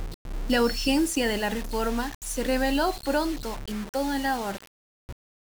La urgencia de la reforma se reveló pronto en toda la orden.